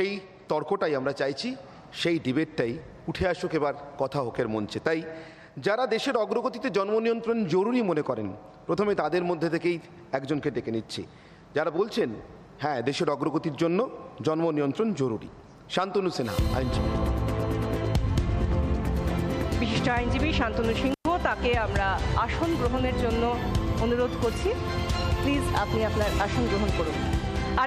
সেই তর্কটাই আমরা চাইছি সেই ডিবেটটাই উঠে আসুক এবার কথা হোকের মঞ্চে তাই যারা দেশের অগ্রগতিতে জন্ম নিয়ন্ত্রণ জরুরি মনে করেন প্রথমে তাদের মধ্যে থেকেই একজনকে ডেকে নিচ্ছি যারা বলছেন হ্যাঁ দেশের অগ্রগতির জন্য জন্ম নিয়ন্ত্রণ জরুরি শান্তনু সিনহা আইনজীবী বিশিষ্ট আইনজীবী শান্তনু সিংহ তাকে আমরা আসন গ্রহণের জন্য অনুরোধ করছি প্লিজ আপনি আপনার আসন গ্রহণ করুন আর